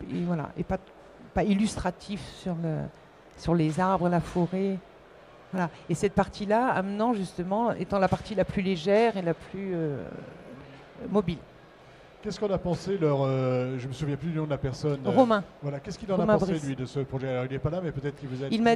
voilà, et pas, illustratif sur, les arbres, la forêt. Voilà. Et cette partie-là, amenant justement, étant la partie la plus légère et la plus euh, mobile. Qu'est-ce qu'on a pensé leur euh, Je me souviens plus du nom de la personne. Romain. Qu'est-ce qu'il en a pensé lui de ce projet Il n'est pas là, mais peut-être qu'il vous a. Il m'a